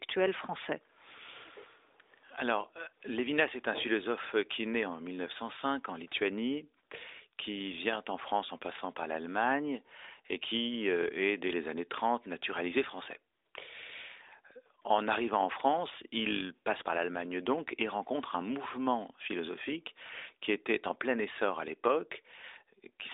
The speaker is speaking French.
français alors, euh, Lévinas est un philosophe qui naît en 1905 en Lituanie, qui vient en France en passant par l'Allemagne et qui euh, est, dès les années 30, naturalisé français. En arrivant en France, il passe par l'Allemagne donc et rencontre un mouvement philosophique qui était en plein essor à l'époque, qui